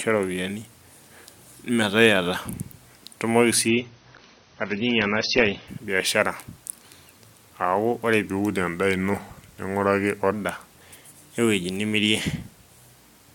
iropiyiani metaa iyata itumoki sii atijing'ie ena siai biashara aaku ore piun endaa ino ning'uraki order ewueji nimirie.